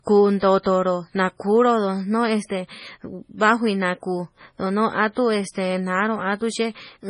kundotoro nakunru ndonoi este vanguina ko'o ndono atuu este, naruu atu ye'e